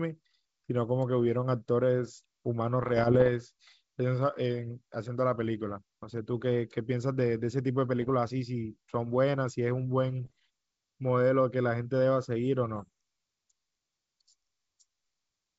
sino como que hubieron actores humanos reales piensa en haciendo la película. No sé, tú qué, qué piensas de, de ese tipo de películas así, si son buenas, si es un buen modelo que la gente deba seguir o no.